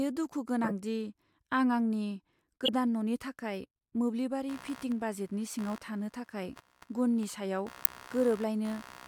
दुखु गोनां दि आं आंनि गोदान न'नि थाखाय मोब्लिबारि फिटिं बाजेटनि सिङाव थानो थाखाय गुननि सायाव गोरोबलायनो